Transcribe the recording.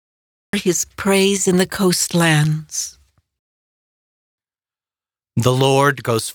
and his praise in the coastlands. The Lord goes